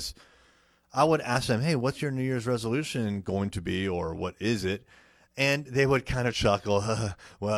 I would ask them, Hey, what's your New Year's resolution going to be, or what is it? and they would kind of chuckle,